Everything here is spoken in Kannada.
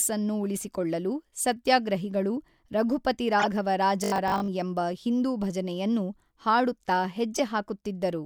ಹುಮ್ಮಸ್ಸನ್ನು ಉಳಿಸಿಕೊಳ್ಳಲು, ಸತ್ಯಾಗ್ರಹಿಗಳು ರಘುಪತಿ ರಾಘವ ರಾಜ ರಾಮ್ ಎಂಬ ಹಿಂದೂ ಭಜನೆಯನ್ನು ಹಾಡುತ್ತಾ ಹೆಜ್ಜೆ ಹಾಕುತ್ತಿದ್ದರು.